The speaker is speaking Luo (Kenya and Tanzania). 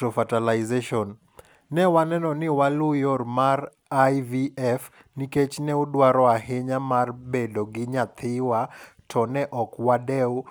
"newa neno ni waluu yor no mar IVF nikech new dwaro ahinya mar bedo gi nyathiwa to ne ok wadeo